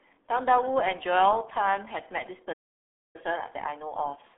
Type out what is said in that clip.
Tang Da Wu and Joel Tan has met this person and that I know of